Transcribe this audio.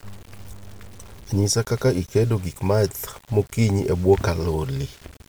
nyisa kaka itendo gik math magokiny e bwo kalori